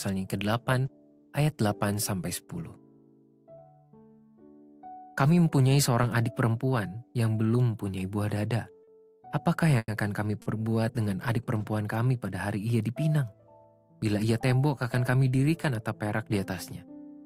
pasalnya ke-8 ayat 8 sampai 10. Kami mempunyai seorang adik perempuan yang belum mempunyai buah dada. Apakah yang akan kami perbuat dengan adik perempuan kami pada hari ia dipinang? Bila ia tembok akan kami dirikan atap perak di atasnya